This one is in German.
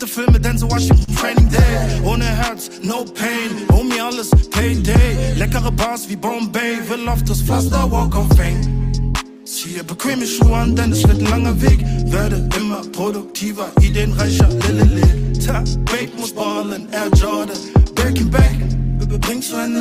Filme, denn so Washington Training Day. Ohne Herz, no pain. Homie, alles Payday. Leckere Bars wie Bombay. Will auf das Pflaster, Walk of Fame. Ziehe bequeme Schuhe an, denn es wird ein langer Weg. Werde immer produktiver, ideenreicher, Lililil. Tap, Babe muss ballen, Air Jordan beende,